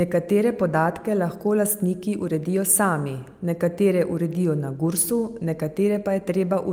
Nekatere podatke lahko lastniki uredijo sami, nekatere uredijo na Gursu, nekatere pa je treba